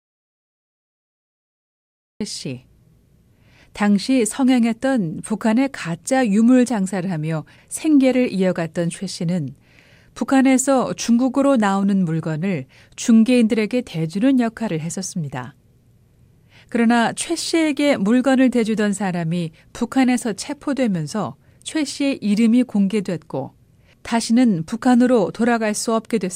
씨. 당시 성행했던 북한의 가짜 유물 장사를 하며 생계를 이어갔던 최 씨는 북한에서 중국으로 나오는 물건을 중개인들에게 대주는 역할을 했었습니다. 그러나 최 씨에게 물건을 대주던 사람이 북한에서 체포되면서 최 씨의 이름이 공개됐고 다시는 북한으로 돌아갈 수 없게